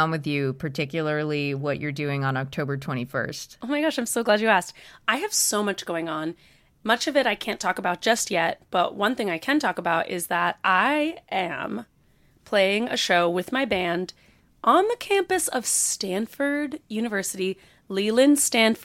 on with you, particularly what you're doing on October 21st. Oh my gosh, I'm so glad you asked. I have so much going on. Much of it I can't talk about just yet, but one thing I can talk about is that I am playing a show with my band on the campus of Stanford University, Leland Stanford